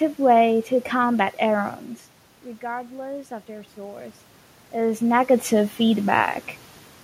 way to combat errors, regardless of their source, is negative feedback.